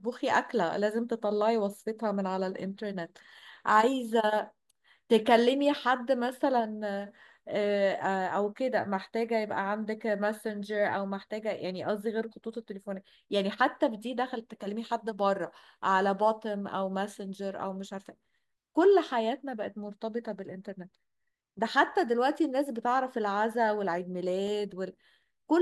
تطبخي أكلة لازم تطلعي وصفتها من على الانترنت عايزة تكلمي حد مثلا آه، آه، او كده محتاجة يبقى عندك ماسنجر او محتاجة يعني قصدي غير خطوط التليفون يعني حتى في دي دخل تكلمي حد بره على بوتم او ماسنجر او مش عارفة كل حياتنا بقت مرتبطة بالإنترنت ده حتى دلوقتي الناس بتعرف العزا والعيد ميلاد